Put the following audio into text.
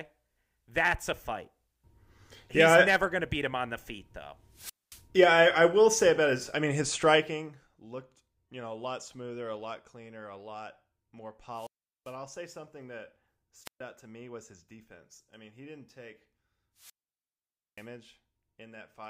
that's a fight. He's yeah, I, never going to beat him on the feet, though. Yeah, I, I, will say about his. I mean, his striking looked, you know, a lot smoother, a lot cleaner, a lot more polished. I'll say something that stood out to me was his defense. I mean, he didn't take damage in that